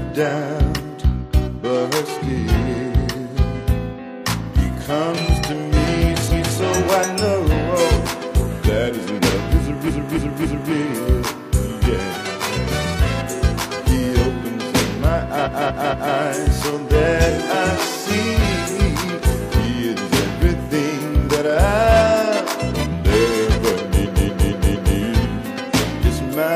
with doubt, but still he comes to me, so I know. my